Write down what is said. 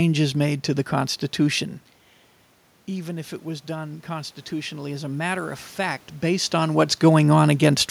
changes made to the Constitution, even if it was done constitutionally. As a matter of fact, based on what's going on against